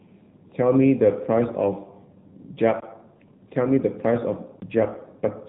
tell me the price of Japchae